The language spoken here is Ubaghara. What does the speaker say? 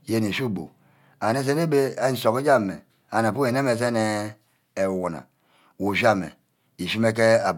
yene ushu bu and asene ewe weh nsoghi mme ame abhe auuck mme nneyene mme esene ewuwun ushi-ame ishime ke